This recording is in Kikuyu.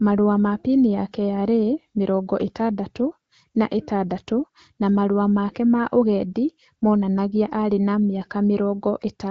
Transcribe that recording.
marũa ma bini ya KRA mĩrongo ĩtandatũ na ĩtandatũ na marũa make ma ũgendi monanagia arĩ na mĩaka mĩrongo